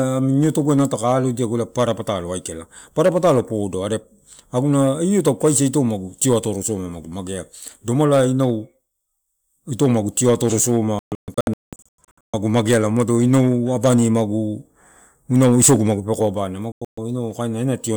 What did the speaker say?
nami niotogeu taka allodia, ela paparapatalo aikala. Papara putalo podo are aguna io tagukaisia, ito magu tio atorosoma, magu, magea domalai ito tio atorosoma kaina magumageala, umado inau abani inau isogu magu peko abana, kaina magua oh kain ina magua inau ena